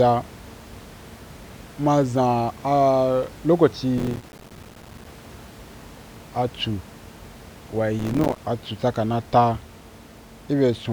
a ma zanalococi a chu wa i yi nu a chu tsaka na ta i bea